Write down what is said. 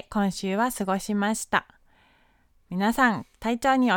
今週は過ごしました皆さん体調にお